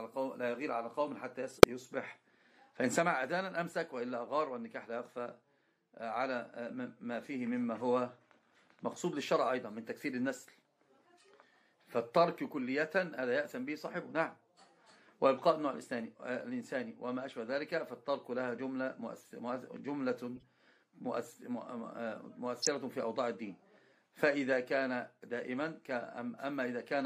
على قوم, لا يغير على قوم حتى يصبح فإن سمع أذانا أمسك وإلا أغار والنكاح لا يخفى آه، على آه، ما فيه مما هو مقصود للشرع أيضا من تكثير النسل فالترك كلية ألا يأثم به صاحبه نعم وإبقاء النوع الإنساني وما أشبه ذلك فالترك لها جملة جملة مؤثرة في أوضاع الدين فإذا كان دائما أما إذا كان